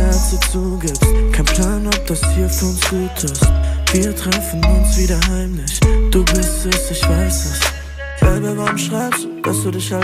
als du zugibst. Kein Plan, ob das hier für uns gut ist. Wir treffen uns wieder heimlich. Du bist es, ich weiß es. Baby, warum schreibst du, dass du dich